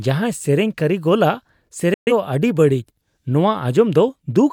ᱡᱟᱦᱟᱭ ᱥᱮᱨᱮᱧ ᱠᱟᱹᱨᱤᱜᱚᱞᱟᱜ ᱥᱮᱨᱮᱧ ᱫᱚ ᱟᱹᱰᱤ ᱵᱟᱹᱲᱤᱡ ᱾ ᱱᱚᱶᱟ ᱟᱸᱡᱚᱢ ᱫᱚ ᱫᱷᱩᱠᱷ